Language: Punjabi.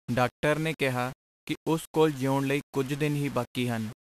ਡਾਕਟਰ ਨੇ ਕਿਹਾ ਕਿ ਉਸ ਕੋਲ ਜਿਉਣ ਲਈ ਕੁੱਝ ਦਿਨ ਹੀ ਬਾਕੀ ਹਨ।